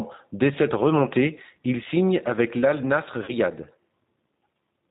dès cette remontée, il signe avec l'Al Nasr Riyad.